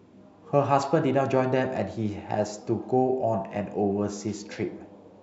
her husband did not join them as he has to go on an overseas trip